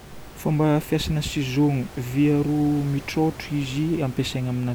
Fomba fiasana ciseaux. Vy aroa mitrôtro izy, ampiasaina amina